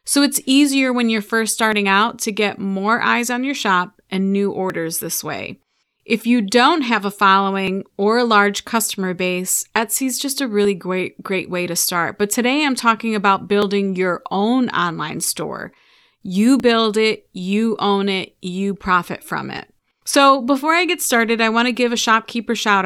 So it's easier when you're first starting out to get more eyes on your shop and new orders this way. If you don't have a following or a large customer base, Etsy's just a really great great way to start. But today I'm talking about building your own online store. You build it, you own it, you profit from it. So, before I get started, I want to give a shopkeeper shout